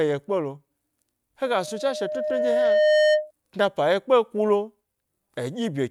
e ye kpelo hega snu tswashe tnutnu nɗye hna tna